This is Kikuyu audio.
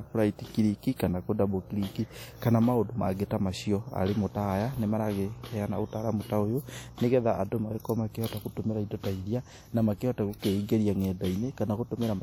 kũ right click kana kũ double click, kana maũndũ mangĩ ta macio. Arimũ ta aya nĩ marakĩheana ũtaramu ta ũyũ, nĩ getha andũ makĩhote gũtũmĩra indo ta iria na makĩhote gũkĩingĩria ng'enda-inĩ kana gũtũmĩra